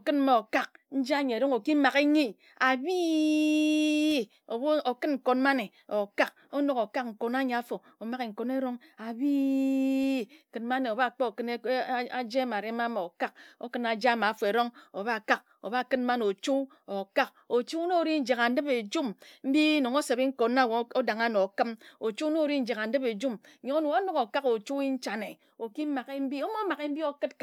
okin mma okak nje anyi erong oki-ma ge nyi abi. ebu ekun nkon mane okak onok okak nkon anyi afor omage nkon erong abi. kin man oba kpor okun aje maa orem anor okak okak aje ama afor erong obakak abakun man ochu okak ochu nor ore njek a ndip ejum mbi nong osepi nkon mbi odang anor okim ochu nor ore njek a ndip ejum nyi wae onok okaka ochui nchane oki ma ge mbi omo ma go mbi okid ka